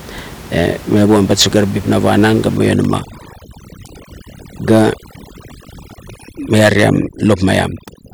meabuam bat sagarabip ga meona ga meariam lop maiam.